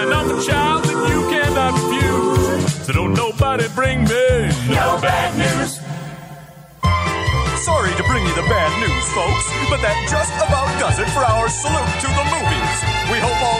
an awful child that you cannot refuse. So don't nobody bring me no bad news. Sorry to bring you the bad news, folks, but that just about does it for our salute to the movies. We hope all